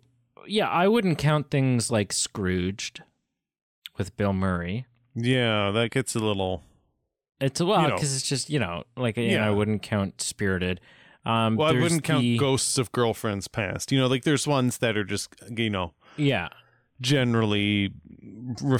yeah, I wouldn't count things like Scrooged with Bill Murray. Yeah, that gets a little. It's well because you know, it's just you know like yeah. You know, I wouldn't count Spirited. Um, well, I wouldn't the, count ghosts of girlfriends past. You know, like there's ones that are just you know, yeah, generally